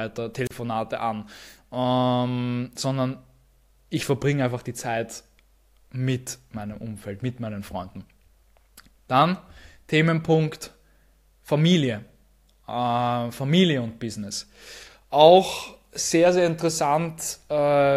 Mitarbeitertelefonate an, ähm, sondern ich verbringe einfach die Zeit mit meinem Umfeld, mit meinen Freunden. Dann Themenpunkt Familie, äh, Familie und Business. Auch sehr, sehr interessant. Äh,